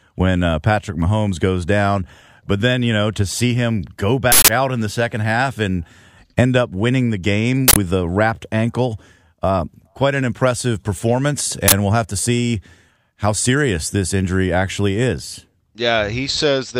when uh, Patrick Mahomes goes down. But then, you know, to see him go back out in the second half and end up winning the game with a wrapped ankle, uh, quite an impressive performance. And we'll have to see how serious this injury actually is. Yeah, he says that